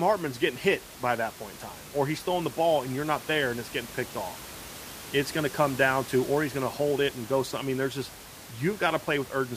Hartman's getting hit by that point in time, or he's throwing the ball and you're not there and it's getting picked off. It's going to come down to, or he's going to hold it and go. So, I mean, there's just, you've got to play with